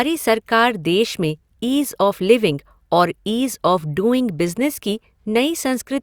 सरकार देश में ईज़ ऑफ़ लिविंग और ईज़ ऑफ़ डूइंग बिज़नेस की नई संस्कृति